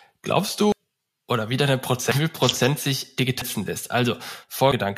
Glaubst du, oder wieder eine Prozentfrage, viel Prozent sich digital ersetzen lässt? Also folgender Gedanke,